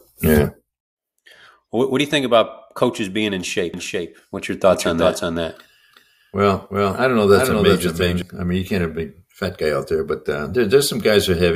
Yeah. What, what do you think about coaches being in shape? What's your thoughts on that? Well, I don't know. That's a major thing. I mean, you can't have a big fat guy out there, but uh, there, there's some guys who are heavy.